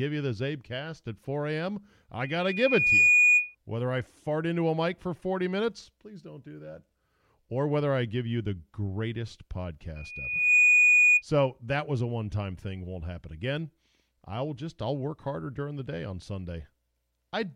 give you the Zabe cast at 4 a.m., I got to give it to you. Whether I fart into a mic for 40 minutes, please don't do that. Or whether I give you the greatest podcast ever. So that was a one time thing, won't happen again. I will just I'll work harder during the day on Sunday. I